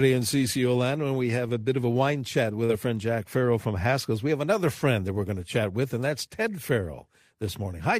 in CCO land when we have a bit of a wine chat with our friend Jack Farrell from Haskell's. We have another friend that we're going to chat with, and that's Ted Farrell this morning. Hi,